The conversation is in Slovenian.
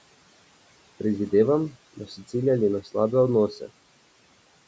Predvidevam, da so ciljali na slabe odnose.